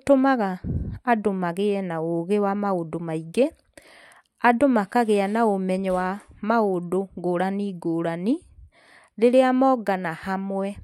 nĩũtũmaga andũ magĩe na ũgĩ wa maũndũ maingĩ, andũ makagĩa na ũmenyo wa maũndũ ngũrani ngũrani, rĩrĩa mongana hamwe